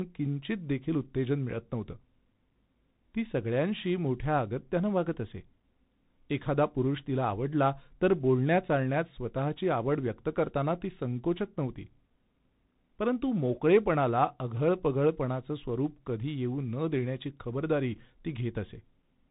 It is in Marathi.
किंचित देखील उत्तेजन मिळत नव्हतं ती सगळ्यांशी मोठ्या अगत्यानं वागत असे एखादा पुरुष तिला आवडला तर बोलण्या चालण्यात स्वतःची आवड व्यक्त करताना ती संकोचत नव्हती परंतु मोकळेपणाला अघळपघळपणाचं स्वरूप कधी येऊ न देण्याची खबरदारी ती घेत असे